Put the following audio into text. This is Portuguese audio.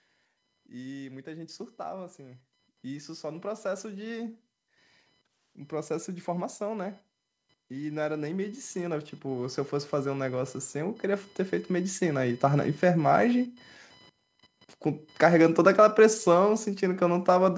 e muita gente surtava, assim. E isso só no processo de, no processo de formação, né? E não era nem medicina, tipo, se eu fosse fazer um negócio assim, eu queria ter feito medicina, aí tava na enfermagem, com- carregando toda aquela pressão, sentindo que eu não tava